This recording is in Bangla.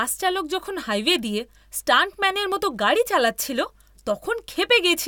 বাস চালক যখন হাইওয়ে দিয়ে স্টান্টম্যানের মতো গাড়ি চালাচ্ছিল, তখন ক্ষেপে গেছিলাম